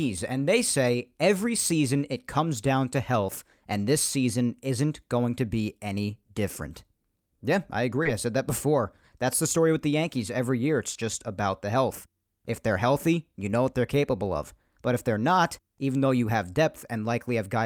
and they say every season it comes down to health, and this season isn't going to be any different. Yeah, I agree. I said that before. That's the story with the Yankees every year. It's just about the health. If they're healthy, you know what they're capable of. But if they're not, even though you have depth and likely have guys